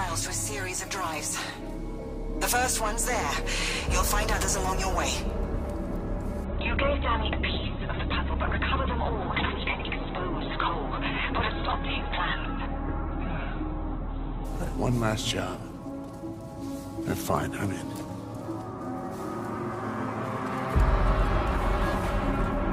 files to a series of drives. The first one's there. You'll find others along your way. You gave Dani a piece of the puzzle, but recover them all and we can expose Cole. Put a stop to his plans. Yeah. one last job. They're fine, I'm in.